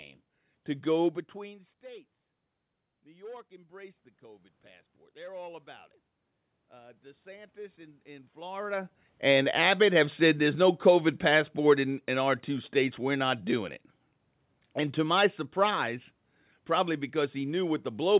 game, to go between states. New York embraced the COVID passport. They're all about it. Uh, DeSantis in, in Florida and Abbott have said there's no COVID passport in, in our two states. We're not doing it. And to my surprise, probably because he knew what the blowback